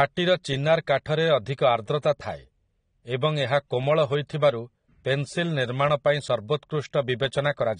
ଘାଟିର ଚିନାର୍ କାଠରେ ଅଧିକ ଆର୍ଦ୍ରତା ଥାଏ ଏବଂ ଏହା କୋମଳ ହୋଇଥିବାରୁ ପେନ୍‌ସିଲ୍ ନିର୍ମାଣ ପାଇଁ ସର୍ବୋତ୍କୃଷ୍ଟ ବିବେଚନା କରାଯାଏ